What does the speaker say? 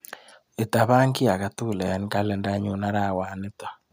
Itapan kiiy akatukul eng kalendainyu arawet nito.